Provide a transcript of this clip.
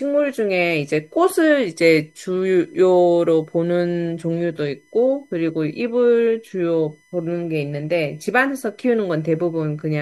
식물 중에 이제 꽃을 이제 주요로 보는 종류도 있고, 그리고 잎을 주요 보는 게 있는데, 집안에서 키우는 건 대부분 그냥